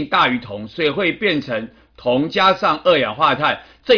大于铜，所以会变成。铜加上二氧化碳，这